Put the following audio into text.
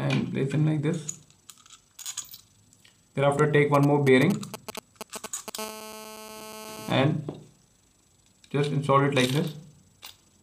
and place them like this thereafter take one more bearing and just install it like this